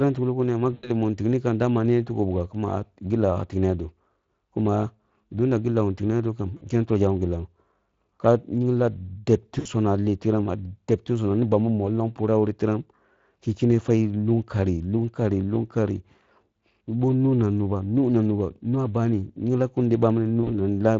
tiram tukhi kunya ma dama muwu tikni niyen tuki bugham? Kuma ah tunda gillah wum tikna yadoh, kuma tunda gillawun tikna yadoh kam, wu kene wu tol gawum gillah wum ka yingla debti sonoh ah leh tiram ah yingla debti sonoh ah leh tiram, ni bami mollong purah ah wure tiram ki kene sa yingla hug kari lug kari lug kani bah nu na nuba, nu na nuba nwa bani yingla kundi bamini nu naḿa lah